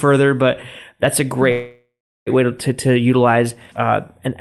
further. But that's a great way to to, to utilize uh, an